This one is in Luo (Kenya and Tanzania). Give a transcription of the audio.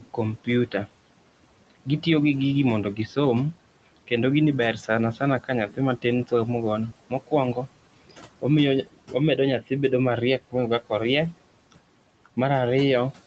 computer. Gitiyo gi gigi mondo gisom, kendo gini ber sanasana ka nyathi matin somo godo. Mokwongo, omedo nyathi bedo mariek mohingo kaka oriek, mar ariyo,